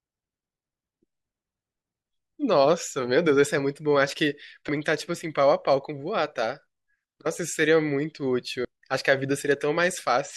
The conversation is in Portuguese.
Nossa, meu Deus, esse é muito bom. Acho que pra mim tá, tipo assim, pau a pau com voar, tá? Nossa, isso seria muito útil. Acho que a vida seria tão mais fácil.